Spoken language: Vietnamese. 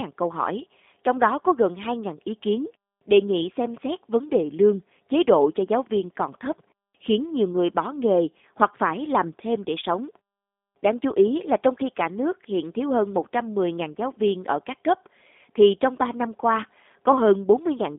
câu hỏi, trong đó có gần 2.000 ý kiến, đề nghị xem xét vấn đề lương, chế độ cho giáo viên còn thấp, khiến nhiều người bỏ nghề hoặc phải làm thêm để sống. Đáng chú ý là trong khi cả nước hiện thiếu hơn 110.000 giáo viên ở các cấp, thì trong 3 năm qua có hơn 40.000